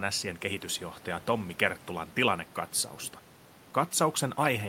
Sien kehitysjohtaja Tommi Kerttulan tilannekatsausta. Katsauksen aiheina